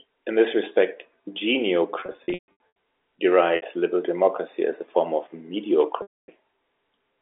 In this respect, Geniocracy derides Liberal Democracy as a form of "Mediocracy".